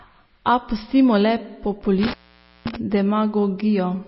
A pustimo le populizem demagogijo.